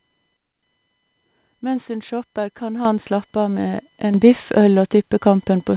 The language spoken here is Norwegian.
Mens hun shopper, kan han slappe av med en biff, øl og tippekampen på